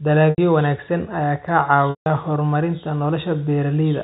Dalagyo wanaagsan ayaa ka caawiya horumarinta nolosha beeralayda.